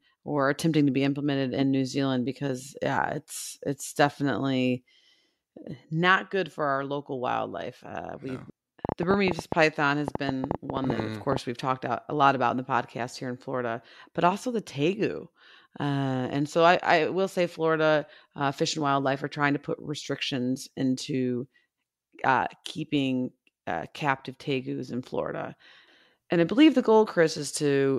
or attempting to be implemented in New Zealand because yeah, it's it's definitely not good for our local wildlife. Uh, we no. the Burmese python has been one that, mm. of mm-hmm. course, we've talked out, a lot about in the podcast here in Florida, but also the tegu. Uh, and so I, I, will say Florida uh, Fish and Wildlife are trying to put restrictions into uh, keeping uh, captive tegus in Florida. And I believe the goal, Chris, is to